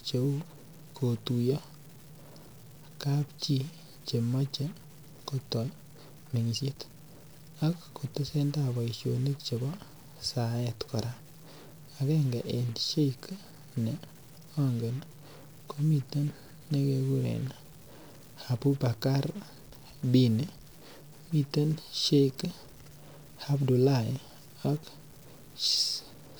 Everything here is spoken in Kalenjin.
cheu kotuyo kapchi chemoche kotoi mengishet , ak kotesendaa boisinik chebo saet agenge en Sheikhs neongen komiten nekekerin Abu Bakar dini, miten Sheikhs Abdulahii ok